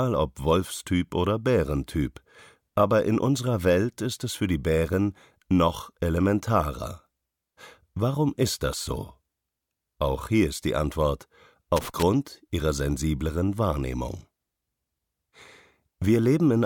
ob Wolfstyp oder Bärentyp, aber in unserer Welt ist es für die Bären noch elementarer. Warum ist das so? Auch hier ist die Antwort aufgrund ihrer sensibleren Wahrnehmung. Wir leben in